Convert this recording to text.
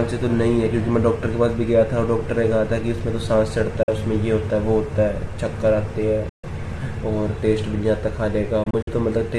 से तो नहीं है क्योंकि मैं डॉक्टर के पास भी गया था और डॉक्टर ने कहा था कि उसमें तो सांस चढ़ता उसमें ये होता है वो होता है चक्कर आते हैं और टेस्ट नहीं जाता खाने का मुझे तो मतलब